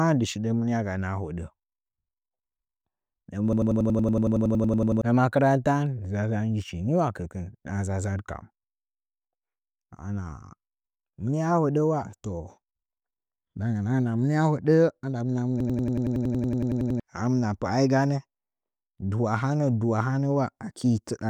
maa dɨ shidə mɨnis ganə ahoɗə nden bo nda makaranta dza- dzaɗ kan ahɨn mɨ mɨnia a hodə wa ndɨdangən ahɨn mɨ mɨnia a həɗə andamna mɨnə amɨna pa’a ganə du a hanə du a hanə ula aki tɨdanə